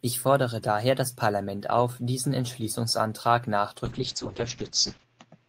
Ich fordere daher das Parlament auf, diesen Entschließungsantrag nachdrücklich zu unterstützen.